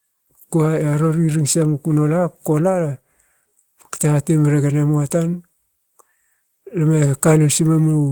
arori ring semuku i nolha kuko lala. bakte hati mregen emua tan. lame ka lol simemu